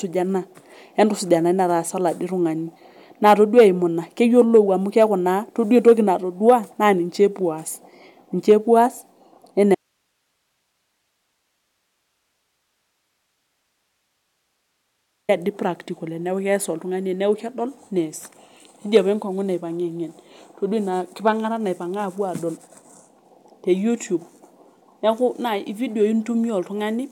ena, entusuj ena nadii nataasa oladiii tungani naa todua eimu ina keyiolou amu todua entoki natodua naa ninche epuo aas , niche epuo aas enaa dii practical teniaku kedol oltungani, teniaku kedol nees. Keji apa enkongu naipanga engen, todua inakipangata , naipanga apuo adol teyoutube niaku naa ividioi intumia oltungani